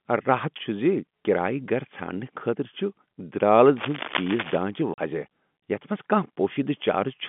راحت چُھ زِ کرایہٕ گرٕ ژھانٛڈنہٕ خٲطرٕ چُھ درالٕز ہُند فیس ڈانچہِ واضح یتھ منٛز کانٛہہ پوشیدہ چارج